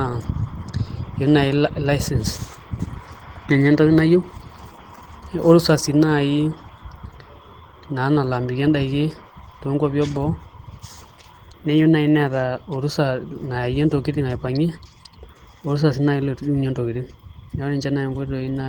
naa eyiu nai license ninye entoki nayieu orusa sii nai naa nalo amirie indaikin toonkuapi eboo neyiu nai neeta orusa nayayie ntokitin aipangie orusa nai oidurunyi ntokitin neeku ninche nai inkoitoi nai